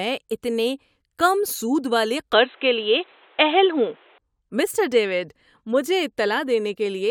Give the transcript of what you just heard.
اتنے کم سود والے قرض کے لیے اہل ہوں۔ Mister David! مجھے اطلاع دینے کے لیے